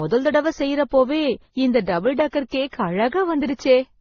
மொதல் தடவை செய்றப்போவே இந்த டபிள் டெக்கர் கேக் அழகா வந்துடுச்சே...